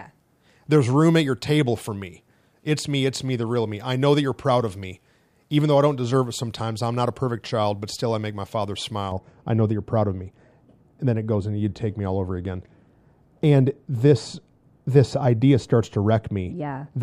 There's room at your table for me. It's me, it's me, the real me. I know that you're proud of me. Even though I don't deserve it sometimes, I'm not a perfect child, but still I make my father smile. I know that you're proud of me. And then it goes and you'd take me all over again. And this this idea starts to wreck me. Yeah.